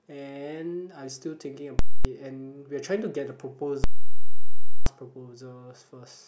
and I still thinking about it and we're trying to get the proposal past proposals first